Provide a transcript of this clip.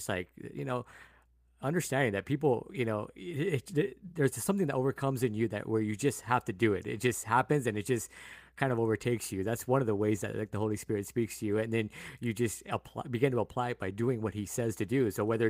like you know, understanding that people, you know, it, it, there's something that overcomes in you that where you just have to do it. It just happens and it just kind of overtakes you. That's one of the ways that like the Holy Spirit speaks to you, and then you just apply, begin to apply it by doing what He says to do. So whether